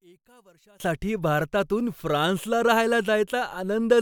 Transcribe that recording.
एका वर्षासाठी भारतातून फ्रान्सला राहायला जायचा आनंद